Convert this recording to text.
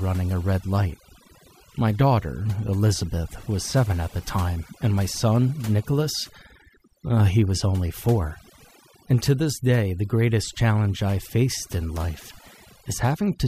running a red light. My daughter, Elizabeth, was seven at the time, and my son, Nicholas, uh, he was only four. And to this day, the greatest challenge I faced in life is having to